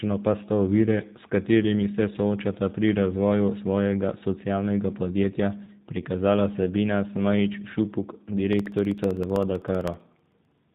pa sta ovire, s katerimi se soočata pri razvoju svojega socialnega podjetja, prikazala Sabina Smajić Šupuk, direktorica Zavoda Karo.